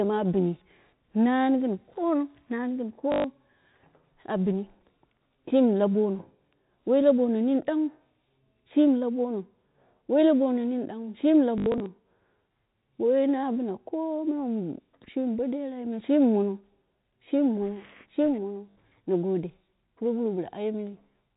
mu a bini nani gɨn kono, nani gɨn kono, a bini shini lu bon wai bo mini ɗanghu, shini la bono, wa la bono mini dunghu shimi la bono, wai na bina komiu, shimi bo derui me shin mono, shimin mono, shimi nono na gode, proguru bilu aye mini